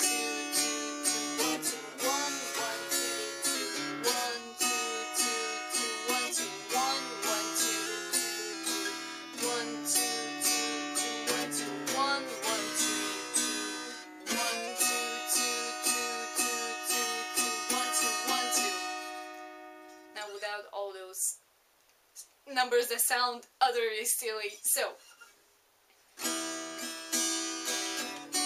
numbers that sound utterly silly. So,